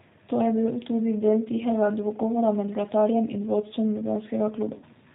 To je bil tudi del tihega dogovora med vratarjem in vodstvom ljubljanskega kluba.